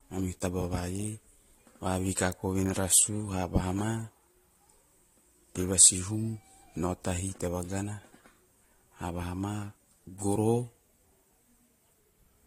ama taba iei, vavihi kako rasu havaha ma hio vasihum, nao tahi tea vaana, havahama goroho,